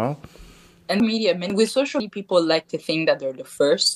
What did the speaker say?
know and with social media many people like to think that they're the first